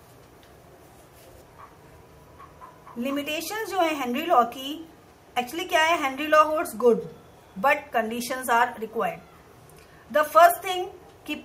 limitations जो है Henry law की एक्चुअली क्या है Henry law holds good but conditions are required the first thing कि